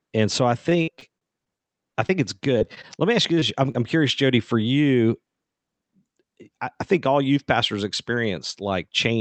and so I think I think it's good. Let me ask you this. I'm, I'm curious, Jody, for you, I, I think all youth pastors experienced like change